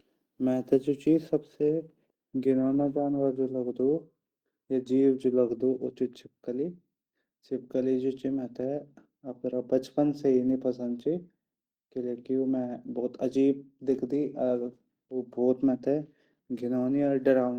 मैथे जू सबसे घिनोना जानवर जू लगदू ऊच छिपकली। छिपकली मेथे बचपन से ही नी पंसद। किले की मेथे ऊ अजीब दिखदी। ऊ मेथे बहुत घिनौनी और डरावनी